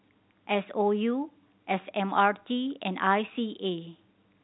S O U S M R T and I C A